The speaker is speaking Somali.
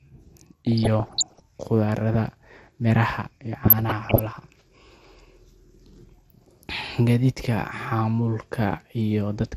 iyo qudarata beraha iyo canaha xoolaha, gadidka hamulka iyo dadka